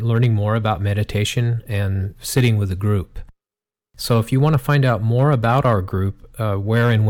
learning more about meditation and sitting with a group. So, if you want to find out more about our group, uh, where and